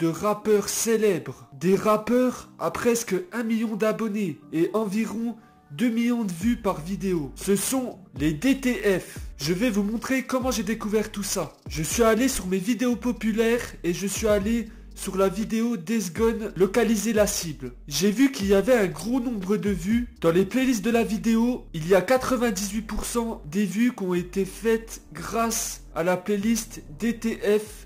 rappeurs célèbres. Des rappeurs à presque 1 million d'abonnés et environ 2 millions de vues par vidéo. Ce sont les DTF. Je vais vous montrer comment j'ai découvert tout ça. Je suis allé sur mes vidéos populaires et je suis allé sur la vidéo des localiser la cible. J'ai vu qu'il y avait un gros nombre de vues. Dans les playlists de la vidéo, il y a 98% des vues qui ont été faites grâce à la playlist DTF